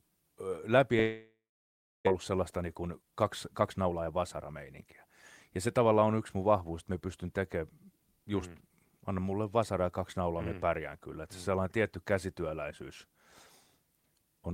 läpi ollut sellaista niin kuin kaksi, kaksi naulaa ja vasara meininkiä. Ja se tavallaan on yksi mun vahvuus, että me pystyn tekemään just, mm. anna mulle vasara ja kaksi naulaa, mm. me pärjään kyllä. Että mm. se sellainen tietty käsityöläisyys on